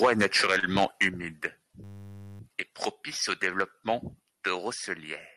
est naturellement humide et propice au développement de roselières.